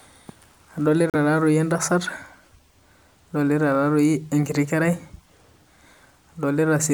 entasati nadolita enkiti kerai nadolita